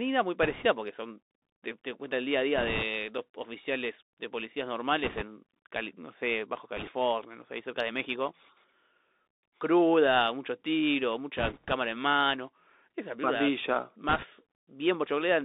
muy parecida, porque son te, cuenta el día a día de dos oficiales de policías normales en, no sé, Bajo California, no sé, ahí cerca de México. Cruda, mucho tiro, mucha cámara en mano. Esa película más bien bochoclera en